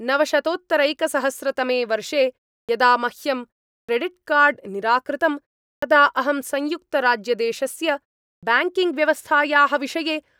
षड्षष्ट्यधिकनवशतोत्तरैकसहस्रतमे वर्षे यदा मह्यं क्रेडिट्कार्ड् निराकृतं तदा अहं संयुक्तराज्यदेशस्य ब्याङ्किङ्ग्व्यवस्थायाः विषये